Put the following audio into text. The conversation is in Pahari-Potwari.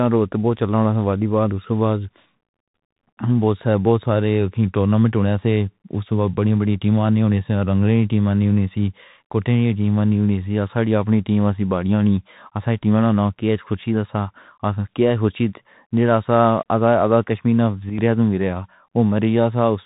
بہت چلݨ والی بار توں بہت سارے ٹورنامنٹ ہوئے سن۔ اُسے وڈیاں وڈیاں ٹیماں آوݨ توں رنگلی ٹیم آوݨ سی، کوٹے ٹیم آوݨ سی۔ اپݨی ٹیم وچوں بھاریاں ہوݨیاں چاہیدیاں۔ ٹیم دا نام خورشید آف خورشید نے آزاد کشمیر توں مِل گیا۔ او مر گیا سی